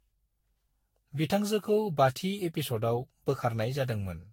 बिथांजोखौ बाथि एपिस'डआव बोखारनाय जादोंमोन।